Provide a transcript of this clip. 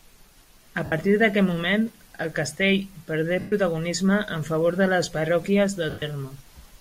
A partir d'aquest moment el castell perdé protagonisme en favor de les parròquies del terme.